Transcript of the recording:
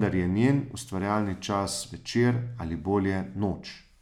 je njen ustvarjalni čas večer, ali bolje, noč.